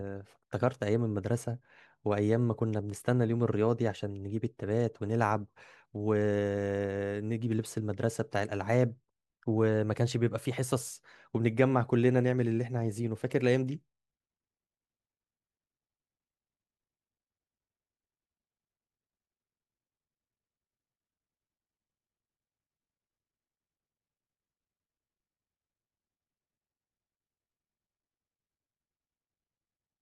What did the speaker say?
في- افتكرت ايام المدرسه وايام ما كنا بنستنى اليوم الرياضي عشان نجيب التبات ونلعب ونجيب لبس المدرسه بتاع الالعاب وما كانش بيبقى فيه حصص وبنتجمع كلنا نعمل اللي احنا عايزينه فاكر الايام دي